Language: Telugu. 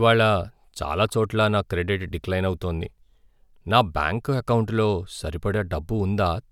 ఇవాళ్ళ చాలా చోట్ల నా క్రెడిట్ డిక్లైన్ అవుతోంది. నా బ్యాంకు ఎకౌంటులో సరిపడా డబ్బు ఉందా